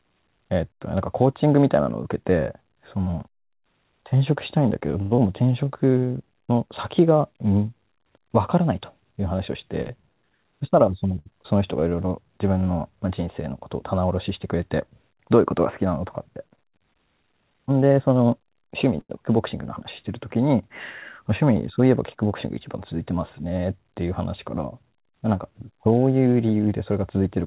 えっと、なんかコーチングみたいなのを受けて、その、転職したいんだけど、どうも転職の先が、うん、わからないという話をして、そしたら、その、その人がいろいろ自分の、まあ、人生のことを棚卸ししてくれて、どういうことが好きなのとかって。んで、その、趣味のクボクシングの話してるときに、趣味、そういえばキックボクシング一番続いてますねっていう話から、なんか、どういう理由でそれが続いてる